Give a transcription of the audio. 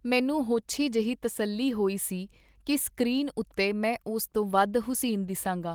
ਮੈਨੂੰ ਹੋਛੀ ਜਿਹੀ ਤਸੱਲੀ ਹੋਈ ਸੀ ਕੀ ਸਕਰੀਨ ਉਤੇ ਮੈਂ ਉਸ ਤੋਂ ਵਧ ਹੁਸੀਨ ਦਿਸਾਂਗਾ.